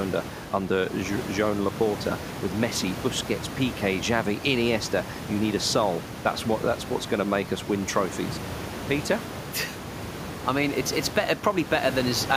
under Joan Laporta, with Messi, Busquets, Piqué, Xavi, Iniesta. You need a soul. That's what that's what's going to make us win trophies." Peter. I mean, it's it's better, probably better than his, and,